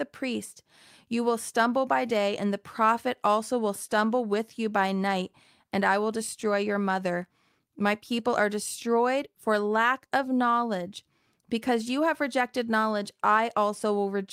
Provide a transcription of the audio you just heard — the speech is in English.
the priest. You will stumble by day and the prophet also will stumble with you by night and I will destroy your mother. My people are destroyed for lack of knowledge. Because you have rejected knowledge, I also will